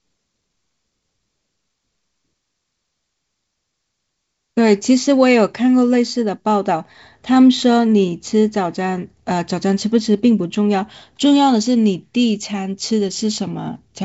对，其实我也有看过类似的报道，他们说你吃早餐，呃，早餐吃不吃并不重要，重要的是你第一餐吃的是什么，才